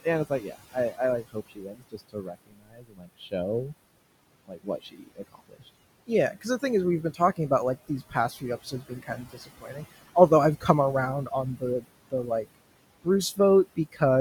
and it's like, yeah, I, I like hope she wins just to recognize and like show, like what she accomplished. Yeah, because the thing is, we've been talking about like these past few episodes being kind of disappointing. Although I've come around on the the like Bruce vote